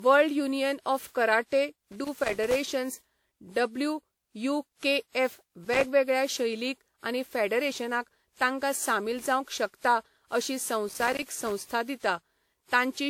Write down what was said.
world union of karate do federations WUKF वेगवेगळ्या शैलींक आनी फेडरेशनांक तांकां सामील जावंक शकता अशी संवसारीक संस्था दिता, तांची